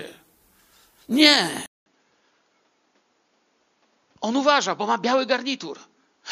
Nie. On uważa, bo ma biały garnitur,